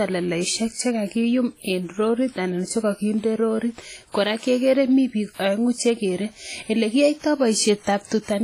seleleisiek chekakiyum en lorit anan chekokinde lorit kora kekere mii biik oeng'u chekere. Elekiyoitoo boisiet ab tutanet